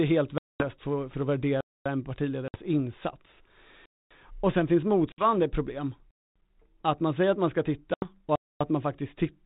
helt värdelöst för, för att värdera en partiledares insats. Och sen finns motsvarande problem, att man säger att man ska titta och att man faktiskt tittar